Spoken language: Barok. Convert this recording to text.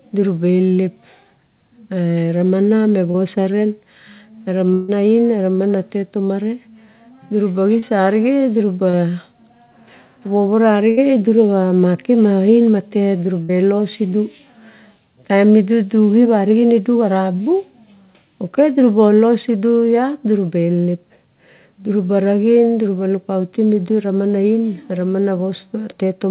dura bae lelep. Eramana me vosaren, eromana oin, eramana tetomare dira ba xisarire dirava vovono arixe dirava makim oin ma tet, dira ba olos edu taum idu di xip arixin idu xana bung, ok dira ba ololos idu lak duraba elelep. Duraba raxin duraba lukautim idu enamana oin eramana tetomare.